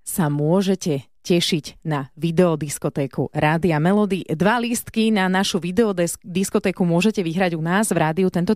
sa môžete tešiť na videodiskotéku Rádia Melody. Dva lístky na našu videodiskotéku môžete vyhrať u nás v rádiu tento